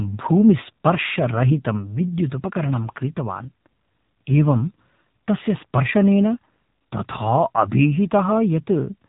भूमिस्पर्शरहितं विद्यु्दुपकरणं क्रीतवान्। एवं तस्य स्पर्शनेन तथा अभिहतः यत्